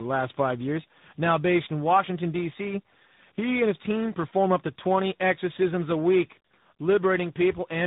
the last five years, now based in Washington, D.C. He and his team perform up to 20 exorcisms a week, liberating people and